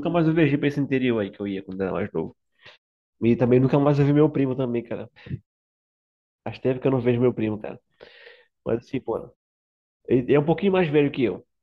mais eu viajei pra esse interior aí que eu ia quando era mais novo. E também nunca mais eu vi meu primo também, cara. Faz tempo que eu não vejo meu primo, cara. Mas assim, pô, ele é um pouquinho mais velho que eu.